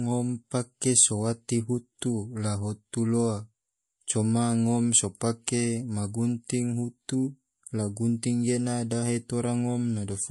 ngom pake sowate hutu la hutu loa, coma ngom so pake ma gunting hutu la gunting gena dahe tora ngom na dofolo